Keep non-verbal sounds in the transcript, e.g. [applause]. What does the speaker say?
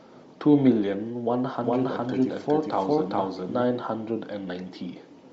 two million one hundred and thirty four thousand [noise] nine hundred and ninety